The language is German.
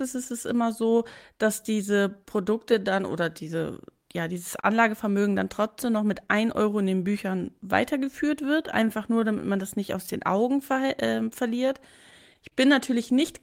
ist es immer so, dass diese Produkte dann oder diese ja, dieses Anlagevermögen dann trotzdem noch mit 1 Euro in den Büchern weitergeführt wird, einfach nur damit man das nicht aus den Augen ver äh, verliert. Ich bin natürlich nicht